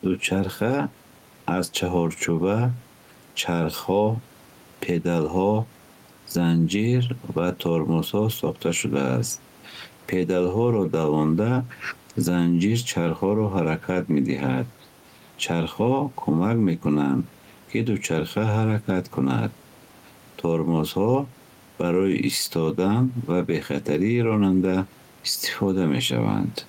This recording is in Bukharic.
Дучарха аз чаҳорчӯба, чархҳо, педалҳо, занҷир ва тормозҳо сохта шудааст. Педалҳоро давонда, занҷир чархҳоро ҳаракат медиҳад. Чархҳо кӯмак мекунанд, ки дучарха ҳаракат кунад. Тормозҳо барои истодан ва бехатарии ронанда истифода мешаванд.